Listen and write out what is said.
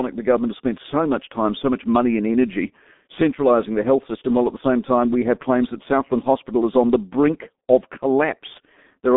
the government has spent so much time, so much money and energy centralising the health system, while at the same time we have claims that Southland Hospital is on the brink of collapse. There are